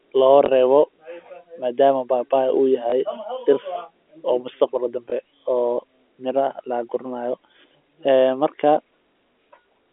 loga rebo madama bai bai ee tahay